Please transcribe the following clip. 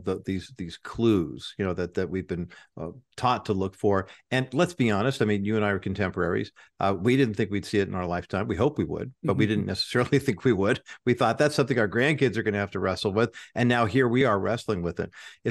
the, these these clues, you know, that that we've been uh, taught to look for. And let's be honest, I mean, you and I are contemporaries. Uh, we didn't think we'd see it in our lifetime. We hope we would, but mm-hmm. we didn't necessarily think we would. We thought that's something our grandkids are going to have to wrestle with. And now here we are wrestling with it. Is